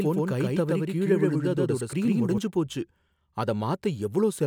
phone கை தவறி கீழ விழுந்து அதோட ஸ்கிரீன் உடைஞ்சு போச்சு, அத மாத்த எவ்ளோ